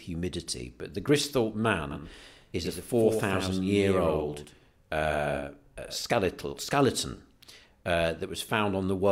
humidity. But the Gristhorpe Man is a 4,000 year old uh, skeletal, skeleton uh, that was found on the